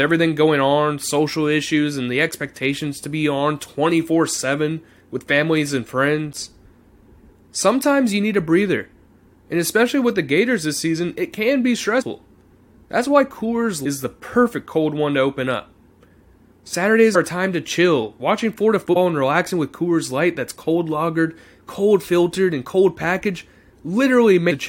everything going on, social issues, and the expectations to be on 24 7 with families and friends. Sometimes you need a breather, and especially with the Gators this season, it can be stressful. That's why Coors is the perfect cold one to open up. Saturdays are a time to chill, watching Florida football and relaxing with Coors Light that's cold lagered, cold filtered, and cold packaged, literally made to